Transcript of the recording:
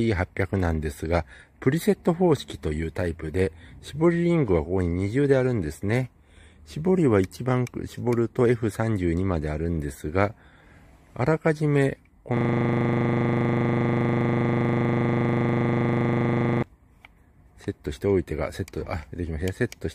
T800 なんですが、プリセット方式というタイプで、絞りリングはここに二重であるんですね。絞りは一番絞ると F32 まであるんですが、あらかじめこセットしておいてが、セット、あ、できました。セットし